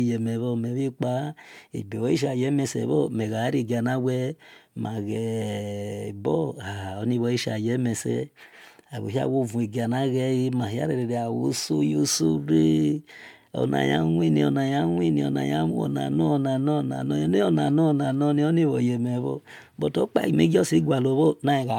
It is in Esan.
oniyemio mivapa ebeveisaboyemiseyo wegaraginae magi bait a a oniogasha yemiseo evhiwovaganigea mahirere awo sou sora e onihi winonih win onihi win onani onani onani onani a onani onani onani onioyemeo but opami justi galoho nigagihn